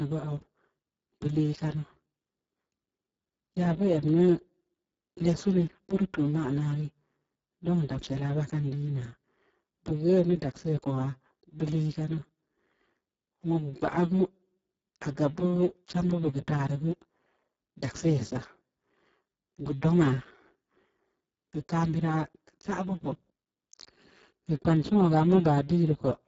geu auw, bue lii kanu, ya beu em di lessu rii, beu rii tuu maan naa rii, dongnhu dabsella baa kan lii naa. mbue geun teu daksii yessa, beu lii kanu, wogu gbaa gu, aah gab beu chamba beud keu taa rii gu, dagsii yessa, geu dongha. geu kam beuraa, jaa bu bob, keu kpansii woga mu baa kiin dii ko.